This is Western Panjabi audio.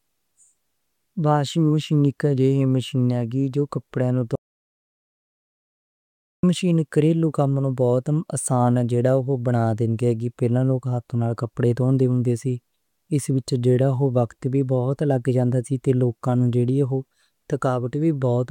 واشنگ مشین اک جہی مشین ہے جو کپڑے نوں دھوݨ مشین گھریلو لوکاں لئی بہت آسانی پیدا کر دیندی ہے۔ پہلاں ہتھاں نال کپڑے دھوݨے پیندے سن، اس وچ سماں وی بہت لگدا سی تے لوکاں نوں تھکاوٹ وی